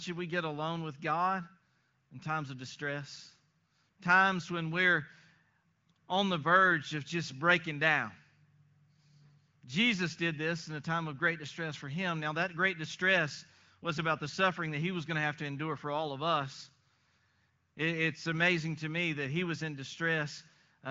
should we get alone with God? In times of distress, times when we're on the verge of just breaking down. Jesus did this in a time of great distress for him. Now, that great distress was about the suffering that he was going to have to endure for all of us. It's amazing to me that he was in distress